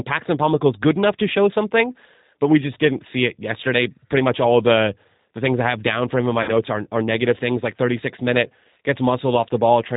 Paxton is good enough to show something, but we just didn't see it yesterday. Pretty much all the the things I have down for him in my notes are, are negative things, like 36 minute gets muscled off the ball, trying